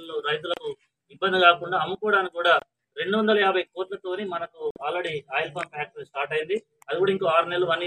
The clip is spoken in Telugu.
రైతులకు ఇబ్బంది కాకుండా అమ్ముకోవడానికి కూడా రెండు వందల యాభై కోట్లతోని మనకు already oil pump factory start అయింది అది కూడా ఇంకో ఆరు నెలలు వన్